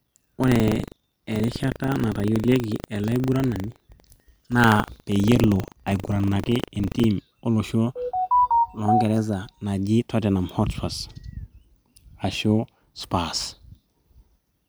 ore erishata natoyioleki ele aiguranani naa peyielo aiguranaki entiim olosho loonkeresa naji Tottenham hot spurs ashuu spurs.